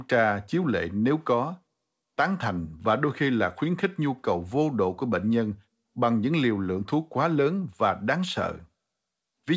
tra chiếu lệ nếu có, tán thành và đôi khi là khuyến khích nhu cầu vô độ của bệnh nhân bằng những liều lượng thuốc quá lớn và đáng sợ. Ví